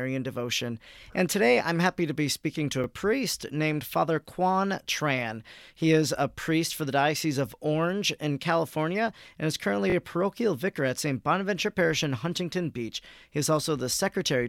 Marian devotion. And today I'm happy to be speaking to a priest named Father Quan Tran. He is a priest for the Diocese of Orange in California and is currently a parochial vicar at St. Bonaventure Parish in Huntington Beach. He is also the secretary